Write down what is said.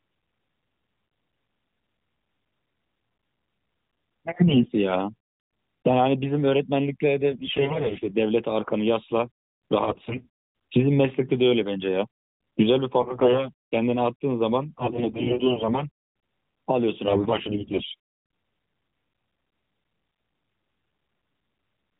En iyisi ya. Yani hani bizim öğretmenlikte de bir şey var ya işte devlete arkanı yasla rahatsın. Sizin meslekte de öyle bence ya. Güzel bir fabrikaya kendini attığın zaman, adını duyurduğun zaman alıyorsun abi başını gidiyorsun.